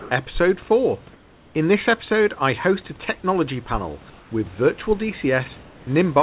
Episode 4. In this episode, I host a technology panel with Virtual DCS, Nimbox,